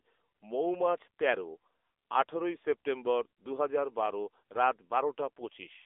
মৌমাছ তেরো, আঠারোই সেপ্টেম্বর, দুহাজার বারো রাত বারোটা পঁচিশ